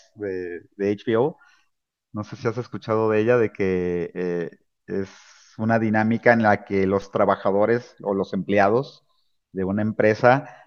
de, de HBO. No sé si has escuchado de ella, de que eh, es una dinámica en la que los trabajadores o los empleados de una empresa